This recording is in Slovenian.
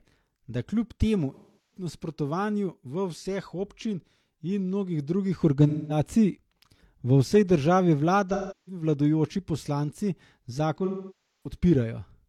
da kljub temu nasprotovanju vseh občin in mnogih drugih organizacij v državi vlada in vladajoči poslanci zakon podpirajo.